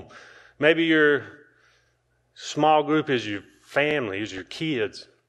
Maybe your small group is your family, is your kids,